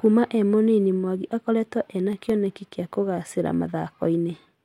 Kuuma è mũnini mwangi akoretwo na kĩoneki gĩa kugacira mathokini.